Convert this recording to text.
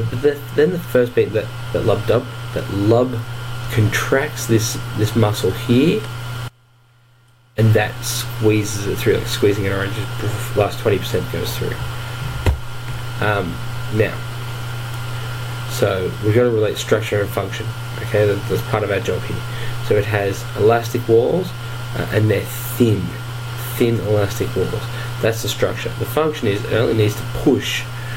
the, then the first beat that that lub dub that lub contracts this this muscle here, and that squeezes it through like squeezing an orange. Last twenty percent goes through. Um, now, so we've got to relate structure and function. Okay, that, that's part of our job here. So it has elastic walls, uh, and they're thin, thin elastic walls. That's the structure. The function is it only needs to push